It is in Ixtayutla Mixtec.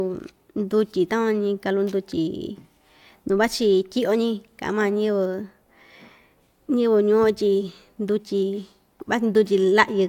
ndutyi takuan ñi kalu ndutyi nu vachi tyi'yo‑ñi ka'an maa ñiyɨvɨ ñɨvɨ ñuu‑yo tyi ndutyi vachi ndutyi la'yɨ